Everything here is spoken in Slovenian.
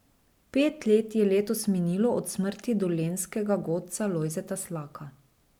Pet let je letos minilo od smrti dolenjskega godca Lojzeta Slaka.